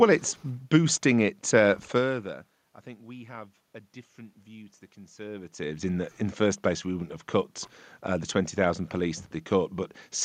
Well, it's boosting it uh, further I think we have a different view to the Conservatives in the in the first place we wouldn't have cut uh, the 20,000 police that they cut, but